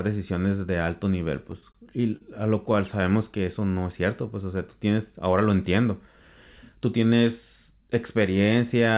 decisiones de alto nivel, pues, y a lo cual sabemos que eso no es cierto, pues, o sea, tú tienes, ahora lo entiendo, tú tienes experiencia,